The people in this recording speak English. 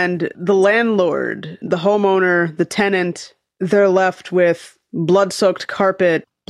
and the landlord, the homeowner, the tenant, they're left with blood soaked carpet,